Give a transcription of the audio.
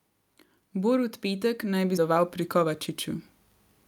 Borut Petek naj bi posredoval pri Kovačiču.